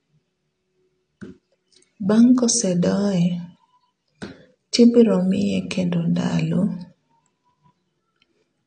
Bang' ka osedoye to ibiro miye kendo ndalo